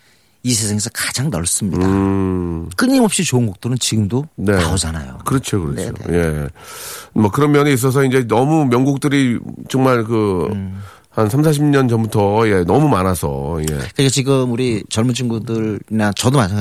이 세상에서 가장 넓습니다. 음. 끊임없이 좋은 곡들은 지금도 네. 나오잖아요. 그렇죠, 그렇죠. 네네. 네. 예. 뭐 그런 면에 있어서 이제 너무 명곡들이 정말 그, 음. 한 3, 0 40년 전부터 예, 너무 많아서 예. 그러니까 지금 우리 젊은 친구들이나 저도